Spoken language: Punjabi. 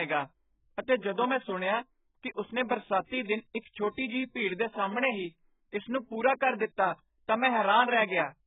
ਬਣਾਏਗਾ ਅਤੇ ਜਦੋਂ ਮੈਂ ਸੁਣਿਆ ਕਿ ਉਸਨੇ ਬਰਸਾਤੀ ਦਿਨ ਇੱਕ ਛੋਟੀ ਜਿਹੀ ਭੀੜ ਦੇ ਸਾਹਮਣੇ ਹੀ ਇਸ ਨੂੰ ਪੂਰਾ ਕਰ ਦਿੱਤਾ ਤਾਂ ਮੈਂ ਹੈਰਾਨ ਰਹਿ ਗਿਆ।